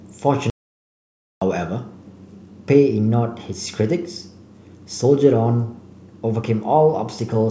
fortunately however Pei ignored his critics soldiered on overcame all obstacles